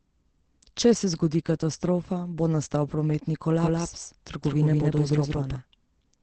Če se zgodi katastrofa, bo nastal prometni kolaps, trgovine bodo izropane.